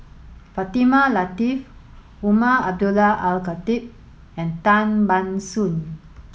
Fatimah Lateef Umar Abdullah Al Khatib and Tan Ban Soon